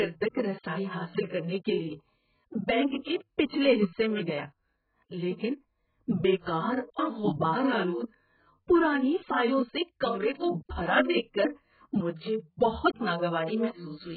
تک رسائی حاصل کرنے کے لیے بینک کے پچھلے حصے میں گیا، لیکن بیکار اور غبار آلود پرانی فائلوں سے کمرے کو بھرا دیکھ کر مجھے بہت ناگواری محسوس ہوئی۔